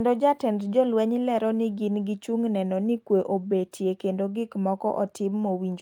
Kendo jatend jolweny lero ni gin gichung' neno ni kwe obetie kendo gik moko otim mowinjore.